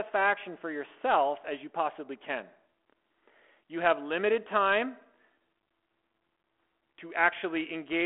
satisfaction for yourself as you possibly can. You have limited time to actually engage